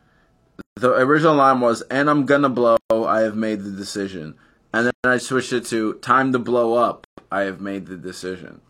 the original line was, "And I'm gonna blow. I have made the decision." And then I switched it to, "Time to blow up. I have made the decision."